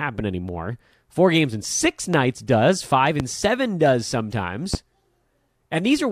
happen anymore. Four games in six nights does, five and seven does sometimes. And these are